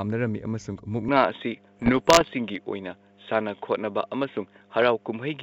ꯄꯥꯝꯅꯔꯝꯃꯤ ꯑꯃꯁꯨꯡ ꯃꯨꯛꯅꯥ ꯑꯁꯤ ꯅꯨꯄꯥꯁꯤꯡꯒꯤ ꯑꯣꯏꯅ ꯁꯥꯟꯅ ꯈꯣꯠꯅꯕ ꯑꯃꯁꯨꯡ ꯍꯔꯥꯎ ꯀꯨꯝꯍꯩꯒꯤ